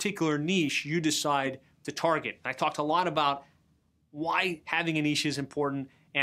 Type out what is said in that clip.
particular niche you decide to target. I talked a lot about why having a niche is important